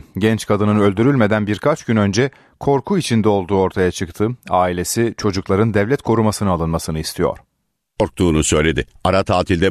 Genç kadının öldürülmeden birkaç gün önce korku içinde olduğu ortaya çıktı. Ailesi çocukların devlet korumasına alınmasını istiyor. korktuğunu söyledi. Ara tatilde